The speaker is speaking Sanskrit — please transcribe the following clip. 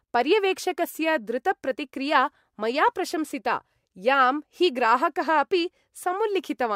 पर्यवेक्षकस्य द्रुतप्रतिक्रिया मया प्रशंसिता, यां हि ग्राहकः अपि समुल्लिखितवान्।